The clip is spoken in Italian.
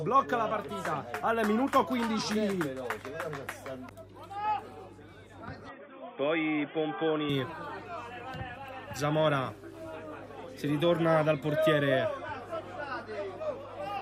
sblocca la partita al minuto 15 poi Pomponi Zamora si ritorna dal portiere